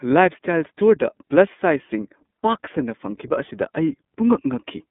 Lifestyle ꯁ꯭ꯇꯣꯔꯗ plus ꯁꯥꯏꯖꯁꯤꯡ ꯄꯥꯛ ꯁꯟꯅ ꯐꯪꯈꯤꯕ ꯑꯁꯤꯗ ꯑꯩ ꯄꯨꯡꯉꯛ-ꯉꯛꯈꯤ꯫